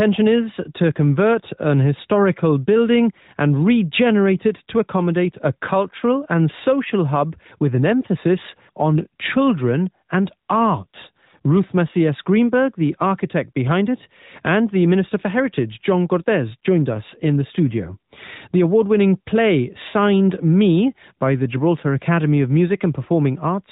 intention is to convert an historical building and regenerate it to accommodate a cultural and social hub with an emphasis on children and art. Ruth Massias Greenburg, the architect behind it, and the Minister for Heritage, John Cortes, joined us in the studio. The award winning play Signed Me by the Gibraltar Academy of Music and Performing Arts,